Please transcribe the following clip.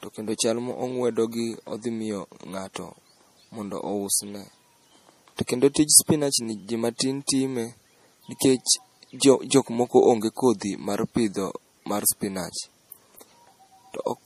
To kendo chal ma ong'wedo gi odhi miyo ng'ato mondo ousne. To kendo tij spinach ni joma tin time, nikech jo jok moko onge kodhi mar pidho mar spinach. To